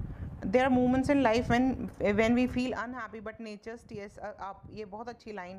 there are moments in life when when we feel unhappy but nature tears आप ये बहुत अच्छी line